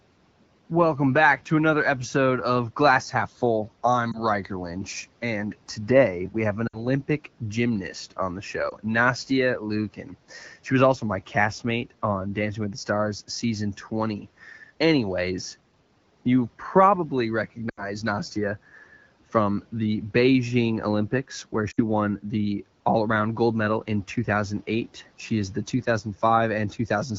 Welcome back to another episode of Glass Half Full. I'm Riker Lynch, and today we have an Olympic gymnast on the show, Nastia Liukin. She was also my castmate on Dancing with the Stars season 20. Anyways, you probably recognize Nastia from the Beijing Olympics, where she won the all around gold medal in 2008. She is the 2005 and 2007